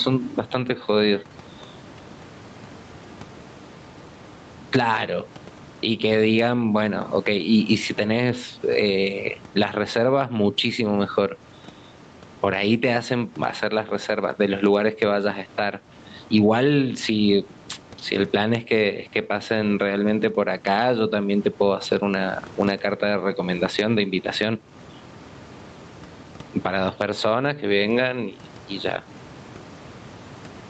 son bastante jodidos. Claro. Y que digan, bueno, ok, y, y si tenés eh, las reservas, muchísimo mejor. Por ahí te hacen hacer las reservas de los lugares que vayas a estar. Igual si, si el plan es que, es que pasen realmente por acá, yo también te puedo hacer una, una carta de recomendación, de invitación para dos personas que vengan y, y ya.